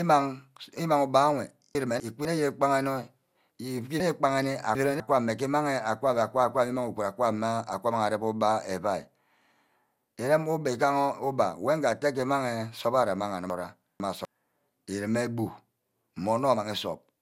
nrem ugba igaha ugba wenge ítte ímmang nsup are amanga asara ereme bu mme onor umange nsup